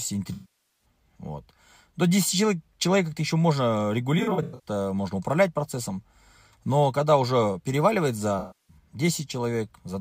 интриги. Вот. До 10 человек как-то еще можно регулировать, как-то можно управлять процессом. Но когда уже переваливает за 10 человек, за